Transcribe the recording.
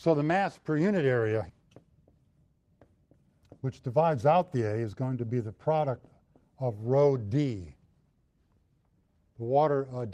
So the mass per unit area which divides out the A is going to be the product of rho D, the water uh,